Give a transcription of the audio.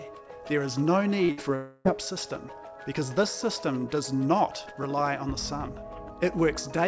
there is no need for backup system because this system does not rely on the sun. It works day